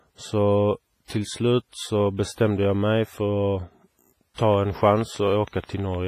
Så til slutt så bestemte jeg meg for å ta en sjanse og åke til Norge.